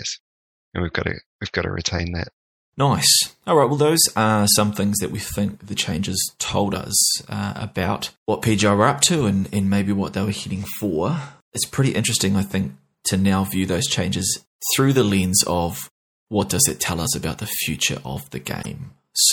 IS, and we've got to we've got to retain that. Nice. All right. Well, those are some things that we think the changes told us uh, about what PGI were up to and, and maybe what they were heading for. It's pretty interesting, I think, to now view those changes through the lens of what does it tell us about the future of the game.